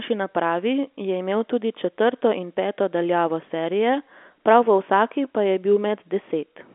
napravi, je imel tudi četrto in peto daljavo serije, prav v vsaki pa je bil med deset.